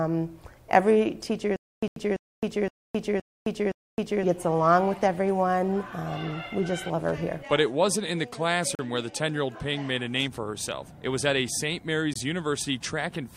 um, every teacher's gets along with everyone. Um, we just love her here. But it wasn't in the classroom where the 10 year old Ping made a name for herself. It was at a St. Mary's University track and